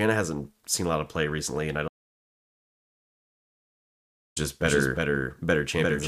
Janna hasn't seen a lot of play recently, and I just better better champions